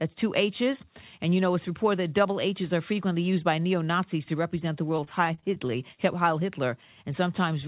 That's two H's. And you know, it's reported that double H's are frequently used by neo Nazis to represent the world's high Hitler, Heil Hitler. And sometimes